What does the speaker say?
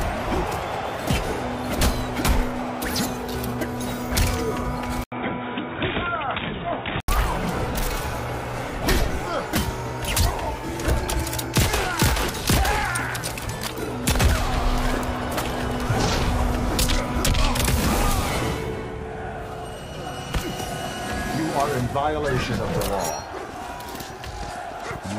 are in violation of the law.